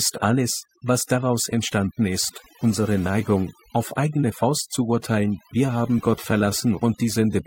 ist alles, was daraus entstanden ist, unsere Neigung, auf eigene Faust zu urteilen, wir haben Gott verlassen und die Sünde